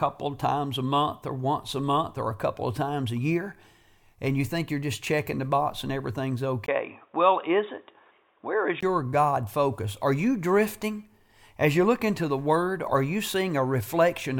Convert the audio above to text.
couple times a month, or once a month, or a couple of times a year, and you think you're just checking the box and everything's okay. Well, is it? Where is your God focus? Are you drifting? As you look into the Word, are you seeing a reflection